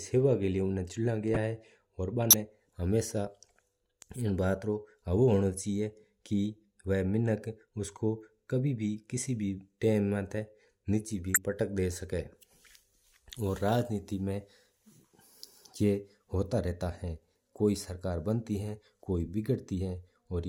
सिद्धांत है